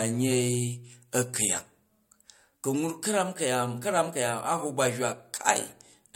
yei a̱ku̱yak, ku wruk ka̱ram ka̱yaan a hwok ba hywa kai